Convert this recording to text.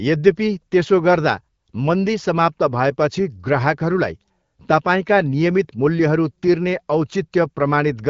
यद्यपि, त्यसो गर्दा मन्दी समाप्त भएपछि ग्राहकहरूलाई तपाईँका नियमित मूल्यहरू तिर्ने औचित्य प्रमाणित